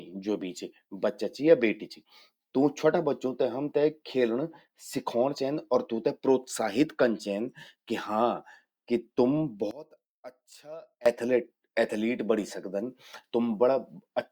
ज्वो भी चि, बच्चा चि या बेटी चि। तूं छ्वोटा बच्चूं ते हमते खलण सिखौण चेंद अर प्रोत्साहित कन चेंद कि हां तुम भौत अच्छा एथलट एथलीट बणी सकदन। तुम बड़ा